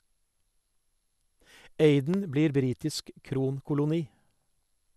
Aden blir britisk kronkoloni.